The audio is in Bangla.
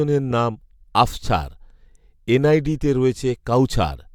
নাম আফছার; এনআইডিতে রয়েছে কাউছার